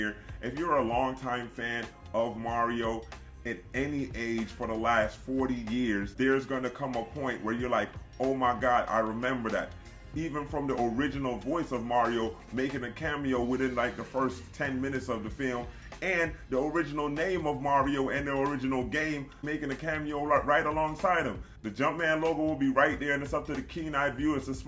here. If you're a longtime fan of Mario, at any age for the last 40 years, there's gonna come a point where you're like, oh my God, I remember that even from the original voice of Mario making a cameo within like the first 10 minutes of the film and the original name of Mario and the original game making a cameo right alongside him. The Jumpman logo will be right there and it's up to the keen-eyed viewers to